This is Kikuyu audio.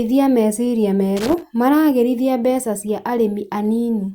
meciria merũ maragĩrithia mbeca cia arĩmi anini